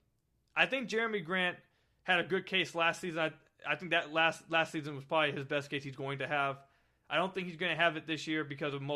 I think Jerami Grant had a good case last season. I, I think that last last season was probably his best case he's going to have. I don't think he's going to have it this year because of